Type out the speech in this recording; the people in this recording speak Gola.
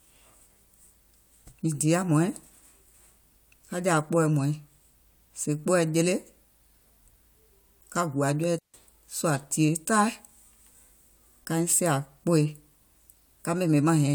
Mìŋ diiyà hmɔ̀ɔ̀ɛŋ ka jȧȧ kpoòɛ hmɔ̀ɔ̀iŋ, sèè e kpoòɛ jele, ka gùà jɔɔɛ̀ sùà tìyèe taai, kaiŋ sìà kpoòi, ka ɓèmè maŋ hɛiŋ